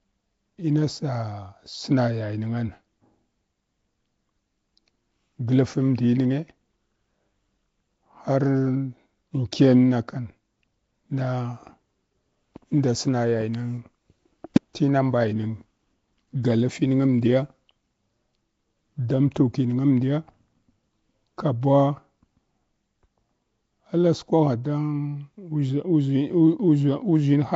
ina sa sna yayinga na. Glafa mdiyi-nge har amkena kan na nda sna yayingana tinambai ninge galafing amdiya, dama tuking amdiye kanuwa ala skwagha dan uʒshe uʒshi uʒshiya uʒshin ha